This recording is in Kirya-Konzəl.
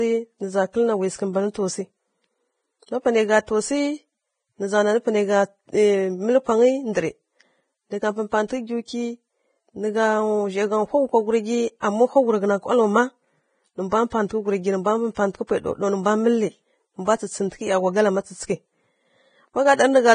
nǝ za kǝl na wi sǝghǝ mban taw sǝ. Ma panai gha taw swi nǝ za nanǝ panai gha nǝ mǝlǝ pwangǝ ndǝrǝ. Nǝ gha mpǝ mpántǝghǝ gyiwkyi, nǝ gha zhai gha hwa ghui kwa hurǝgyi, anǝ hwa ghui kwa nkalo ma. Nǝ mbwa mpántǝghǝ hurǝgyi, nǝ mbwa mpántǝghǝ paiɗa, nǝ mbwa mǝlǝ nǝ mbwa tsǝtsǝghtǝghǝ yaghwangǝ kalǝma tsǝtsǝghtǝghǝ. Má gha ɗarǝ nǝgha